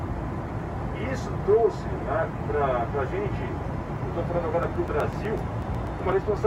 isso trouxe né, para a gente, estou falando agora para o Brasil, uma responsabilidade